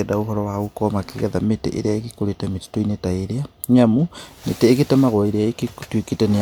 ũhoro wa gũkorwo makĩgetha mĩtĩ ĩrĩa ĩgĩkũrĩte mĩtitũ-inĩ ta ĩrĩa nĩ amu, mĩtĩ ĩgĩtemagwo ĩrĩa ĩtuĩkĩte atĩ nĩ